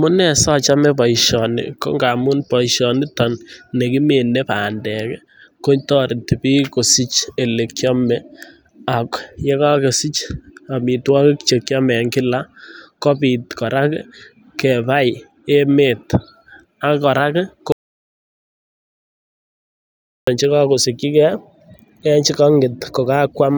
Amunee sochome boisioni ko ngamun boishoniton nekimine pandek ko kotoreti bik kosich ele kiome ak yekokosich omitwokik chekiome en kila kobit koraa kebai emet. ak korak kii ko chekokosikyi gee en chekonget kokakwam